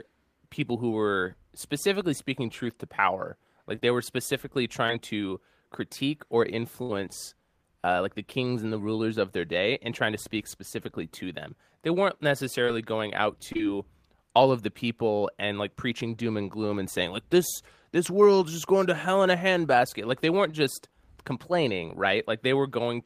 people who were specifically speaking truth to power. Like they were specifically trying to critique or influence uh, like the kings and the rulers of their day and trying to speak specifically to them. They weren't necessarily going out to all of the people and like preaching doom and gloom and saying like this this world's just going to hell in a handbasket. Like they weren't just complaining, right? Like they were going